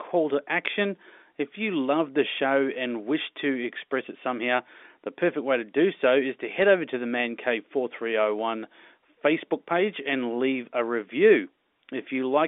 call to action. If you love the show and wish to express it somehow, the perfect way to do so is to head over to the Man Cave 4301 Facebook page and leave a review. If you like